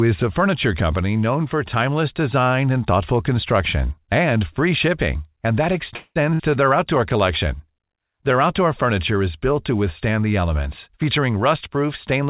furniture company note for timeless design construction collection furniture